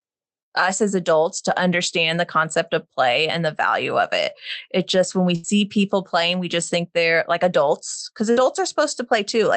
us as adults to understand the concept of play and the value of it. It just when we see people playing, we just think they're like adults because adults are supposed to play too. Like